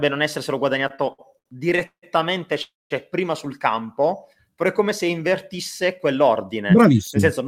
non esserselo guadagnato direttamente, cioè prima sul campo, però è come se invertisse quell'ordine. Bravissimo. Nel senso, non